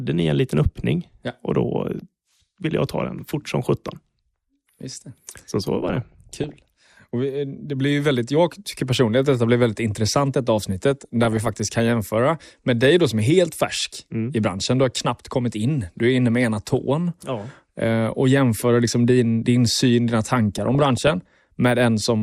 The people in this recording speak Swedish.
ni en liten öppning. Ja. Och då ville jag ta den fort som sjutton. Just det. Så så var det. Kul. Och vi, eh, det blir ju väldigt, jag tycker personligen att detta blir väldigt intressant detta avsnittet där vi faktiskt kan jämföra med dig då som är helt färsk mm. i branschen. Du har knappt kommit in. Du är inne med ena tån. Ja. Eh, och jämföra liksom din, din syn, dina tankar om branschen med en som...